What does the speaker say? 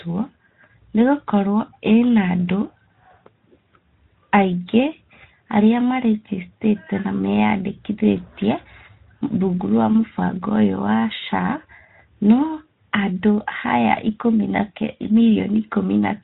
nĩ gũkorwo ĩna andũ aingĩ arĩa marĩgĩstĩte na meyandĩkithĩtie rungu rwa mũbango ũyũ wa SHA, no andũ aya ikũmi na kenda mirioni ikũmi na